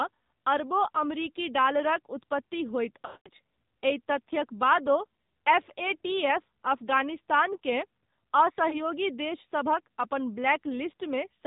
अरबों अमरीकी डालरक उत्पत्ति होयत अछि, एहि तथ्यक बादो एफ. ए. टी. एफ. अफगानिस्तानकेँ असहयोगी देशसभक अपन ब्लैक लिस्टमे